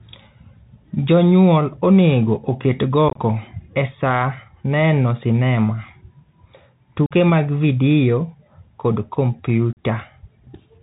Jonyuol onego oket goko e saa neno sinema, tuke mag vidio kod kompyuta.